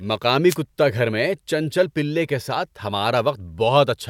مقامی کتا گھر میں چنچل پلے کے ساتھ ہمارا وقت بہت اچھا